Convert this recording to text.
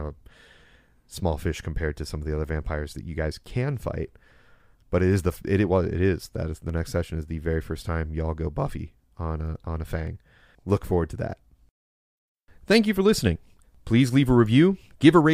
of a small fish compared to some of the other vampires that you guys can fight. But it is the it, it was it is that is the next session is the very first time y'all go Buffy on a on a Fang. Look forward to that. Thank you for listening. Please leave a review, give a